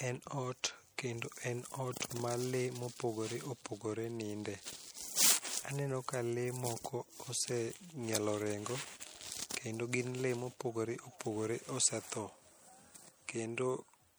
en ot, kendo en ot ma lee ma opogore opogore ninde, aneno ka lee moko oseng'ielo orengo, kendo gin lee ma opogoro opogore osethoo, kendo